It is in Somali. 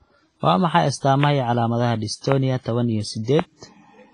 Waa maxay astaamaha iyo calaamadaha Dystonia tawan iyo sidhed?